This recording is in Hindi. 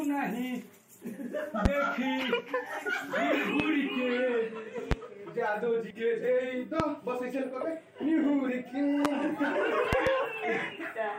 नहीं देखी के जादू जी के दे तो बस ऐसे लगा निहुरी के